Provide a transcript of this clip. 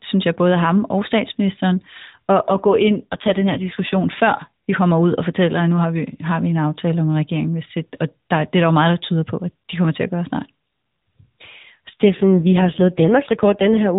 synes jeg, både ham og statsministeren, at, at gå ind og tage den her diskussion, før vi kommer ud og fortæller, at nu har vi, har vi en aftale om en regering. Hvis det, og der, det er der jo meget, der tyder på, at de kommer til at gøre snart. Steffen, vi har slået Danmarks rekord denne her